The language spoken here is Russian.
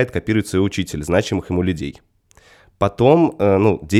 копирует своего учителя, значимых ему людей – Потом, э, ну, дети